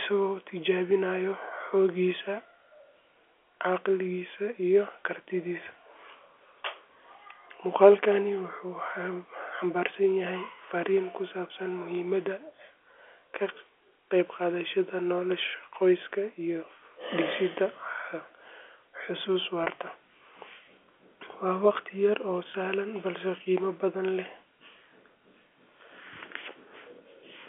isaga oo tijaabinaya xooggiisa, caqligiisa iyo kartidiisa. Muuqaalkani wuxuu xambaarsan yahay farriin ku saabsan muhiimadda ka qaybqaadashada nolosha qoyska iyo dhisidda xusuus waarta. Waa waqti yar oo sahlan balse qiimo badan leh.